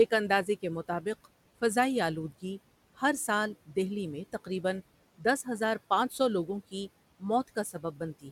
ایک اندازے کے مطابق، فضائی آلودگی ہر سال دہلی میں تقریباً دس ہزار پانچ سو لوگوں کی موت کا سبب بنتی